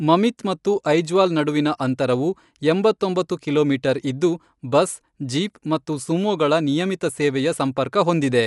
ಮಮಿತ್ ಮತ್ತು ಐಜ್ವಾಲ್ ನಡುವಿನ ಅಂತರವು ಎಂಬತ್ತೊಂಬತ್ತು ಕಿಲೋಮೀಟರ್ ಇದ್ದು, ಬಸ್, ಜೀಪ್ ಮತ್ತು ಸುಮೋಗಳ ನಿಯಮಿತ ಸೇವೆಯ ಸಂಪರ್ಕ ಹೊಂದಿದೆ.